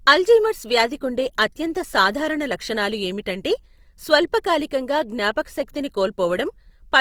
Alzheimer's వ్యాధికుండే అత్యంత సాధారణ లక్షణాలు ఏమిటంటే, స్వల్పకాలికంగా జ్ఞాపకశక్తిని కోల్పోవడం,